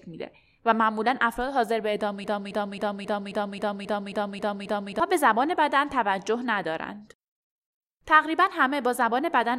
میده و معمولا افراد حاضر به ادامه ها به زبان بدن توجه ندارند. تقریبا همه با زبان بدن